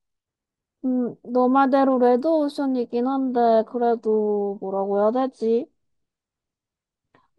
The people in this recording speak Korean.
음, 너 말대로 레드오션이긴 한데, 그래도 뭐라고 해야 되지?